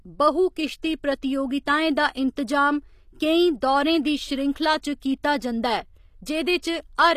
बहु किश्ती प्रतियोगिताएं दा इंतजाम केईं दौरें दी श्रृंखला च कीता जंदा ऐ, जेह्‌‌‌दे च हर